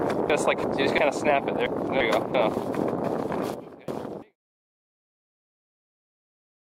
So you just gotta like kind of snap it. There you go. No. There you go. Now